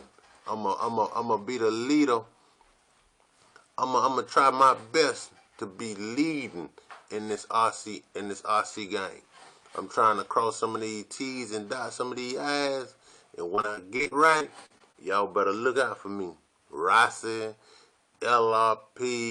I'm a, I'm a, I'm a be the leader. I'm a, I'm a try my best to be leading in this RC, in this RC game. I'm trying to cross some of these T's and dot some of these I's. And when I get right, Y'all better look out for me. Rossi, LRP,